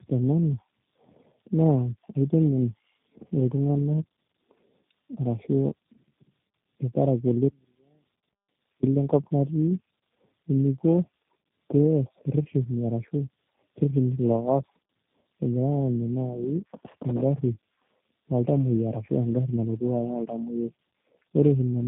tenanu, naa kaitengen iltunganak. Arashu ilparakuo ilenkop natii. Eniko pee eas irrereni arashu irrereni loas ekira aanyu nai enkari oltamoyia arashu enkarri nalotu aya oltamoyia. Wore inia